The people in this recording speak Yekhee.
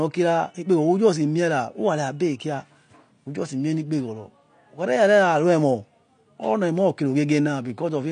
nor kira ikpejoro ujusi mie ra irareabekhia ujusi mie eni kpegoro ukhare rera ruemoh oni emo ikirugiogiegienna because